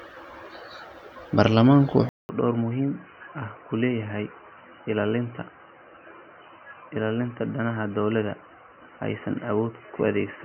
Baarlamaanku wuxuu door muhiim ah ku leeyahay ilaalinta danaha muwaadiniinta isagoo xaqiijinaya in dowladda aysan awood u adeegsan